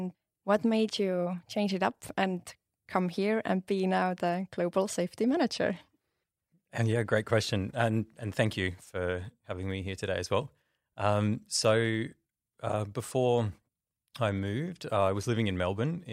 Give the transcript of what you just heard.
what made you change it up and come here and be now the global safety manager? And yeah, great question, and and thank you for having me here today as well. Um, so uh, before I moved, uh, I was living in Melbourne